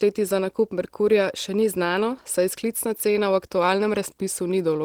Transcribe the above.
odšteti za nakup Merkurja, še ni znano, saj izklicna cena v aktualnem razpisu ni